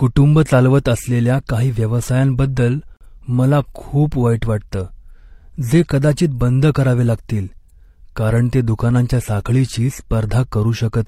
कुटुंबं चालवत असलेल्या काही व्यवसायांबद्दल मला खूप वाईट वाटतं, जे कदाचित बंद करावे लागतील कारण ते दुकानांच्या साखळीशी स्पर्धा करू शकत